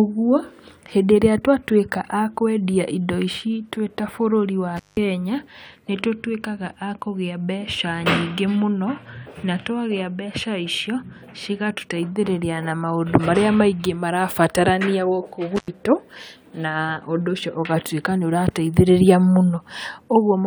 Ũguo hĩndĩ ĩrĩa twatuĩka a kwendia indo ici twĩ ta bũrũri wa Kenya nĩ tũtuĩkaga a kũgĩa mbeca nyingĩ mũno, na twagĩa mbeca icio cigatũteithĩrĩria na maũndũ marĩa maingĩ marabatarania gũkũ gwitũ. Na ũndũ ũcio ũgatuĩka nĩ ũrateithĩrĩria mũno. Ũguo